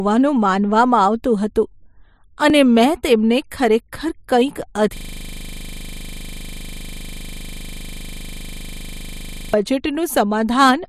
હોવાનું માનવામાં આવતું હતું, અને મેં તેમને ખરેખર કંઈક બજેટનું સમાધાન